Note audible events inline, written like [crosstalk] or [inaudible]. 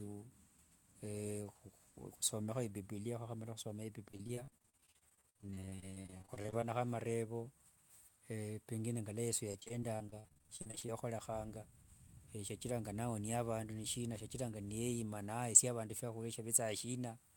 [hesitation] husomaho ibibilia. Hwahamala husoma ibibilia ne hulebanaho amalebo, pengine ngalwa yesu yachendanga, shina shyeholehanga, shiakiranga naonia abandu ni shina, shiakiranga niyeima naesia abandu fyahurya shiabetsanga shina.